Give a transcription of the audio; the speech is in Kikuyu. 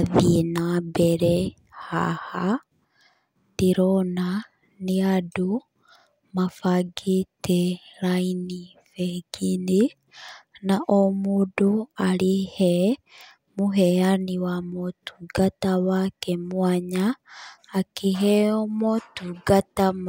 na mbere haha, ndĩrona nĩ andũ mabangĩte raini bengi-inĩ. Na o mũndũ arĩ he mũheani wa motungata wake mwanya, akĩheo motungata